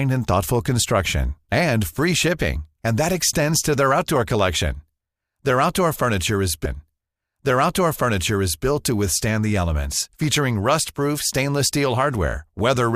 and thoughtful construction and free shipping, and that extends to their outdoor collection. Their outdoor furniture is built to withstand the elements, featuring rust-proof stainless steel hardware, weather-ready